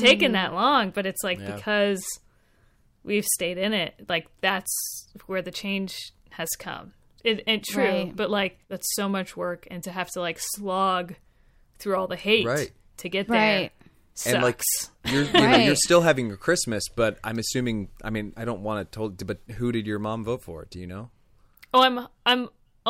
taken that long but it's like yeah. because we've stayed in it like that's where the change has come it, and true right. but like that's so much work and to have to like slog through all the hate right. to get there right. sucks. and like you're you know, you're still having your christmas but i'm assuming i mean i don't want to tell. but who did your mom vote for do you know oh i'm i'm